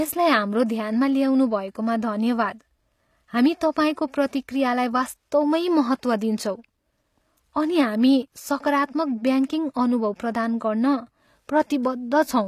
यसलाई हाम्रो ध्यानमा ल्याउनुभएकोमा धन्यवाद। हामी तपाईँको प्रतिक्रियालाई वास्तवमै महत्त्व दिन्छौँ, अनि हामी सकारात्मक ब्याङ्किङ अनुभव प्रदान गर्न प्रतिबद्ध छौँ।